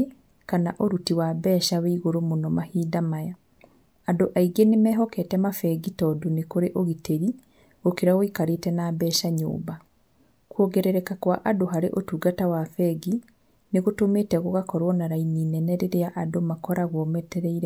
kana ũruti wa mbeca ũrĩ igũrũ mũno mahinda maya. Andũ aingĩ nĩmehokete mabengi tondũ nĩkũrĩ ũgitĩri, gũkĩra wikarĩte na mbeca nyũmba. Kuongererka kwa andũ harĩ ũtungata wa bengi, nĩ gũtũmĩte gũgakorwo na raini nene rĩrĩa andũ makoragwo metereire